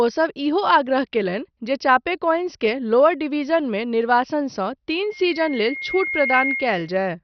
ओसभ ईहो आग्रह कयलनि जे चापेकोएंसकेँ लोअर डिवीजनमे निर्वासनसँ तीन सीजन लेल छूट प्रदान कयल जाय।